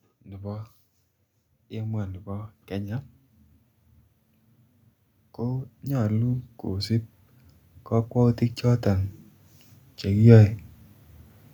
nebo emoni bo Kenya ko nyolu kisib kokwoutik choto chekiyoe